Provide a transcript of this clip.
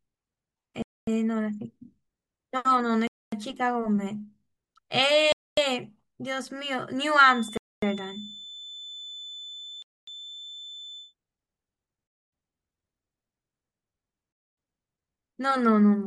Eh, no, la chica- No, no, no es Chica Gómez. Eh, Dios mío, New Amsterdam. No, no, no,